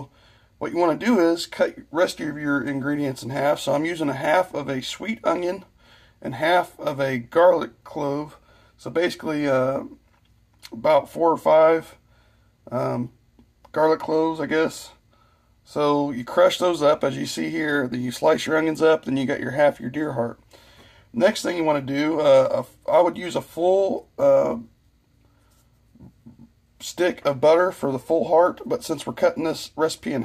what you want to do is cut rest of your ingredients in half. So I'm using a half of a sweet onion and half of a garlic clove. So basically uh, about four or five um, garlic cloves, I guess. So you crush those up as you see here, then you slice your onions up, then you got your half your deer heart. Next thing you want to do, uh, a, I would use a full uh, stick of butter for the full heart, but since we're cutting this recipe in